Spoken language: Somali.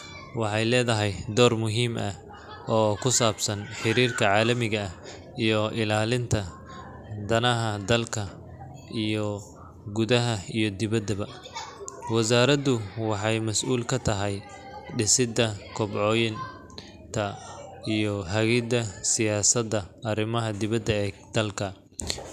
waxay leedahay door muhiim ah oo ku saabsan xiriirka caalamiga ah iyo ilaalinta danaha dalka gudaha iyo dibaddaba. Wasaaraddu waxay mas'uul ka tahay dhisidda, kobcinta iyo hagidda siyaasadda arrimaha dibadda ee dalka,